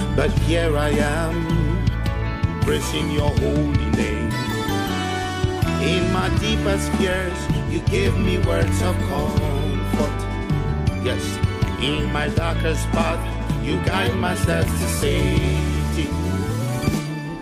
But here I am, praising your holy name. In my deepest fears, you gave me words of comfort. Yes, in my darkest path, you guide my steps to safety.